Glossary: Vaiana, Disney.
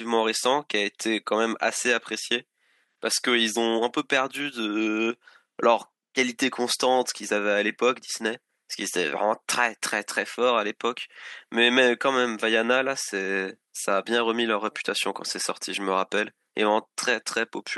récents qui a été quand même assez apprécié. parce qu'ils ont un peu perdu de leur qualité constante qu'ils avaient à l'époque, Disney, parce qu'ils étaient vraiment très très très forts à l'époque. Mais, mais quand même, Vaiana, là, c'est, ça a bien remis leur réputation quand c'est sorti, je me rappelle, et vraiment très très populaire